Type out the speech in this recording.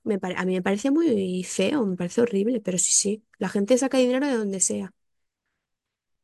me pare- a mí me parece muy feo, me parece horrible, pero sí, sí, la gente saca dinero de donde sea.